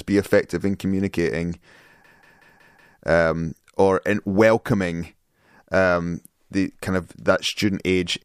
be effective in communicating um, or in welcoming um, the kind of that student age